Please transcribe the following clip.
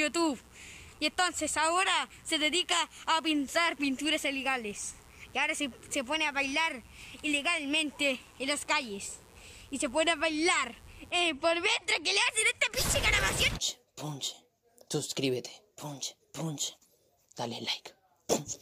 YouTube. Y entonces ahora se dedica a pintar pinturas ilegales. Y ahora se, se pone a bailar ilegalmente en las calles. Y se pone a bailar eh, por dentro que le hacen esta pinche grabación. punche Suscríbete. punche punche Dale like.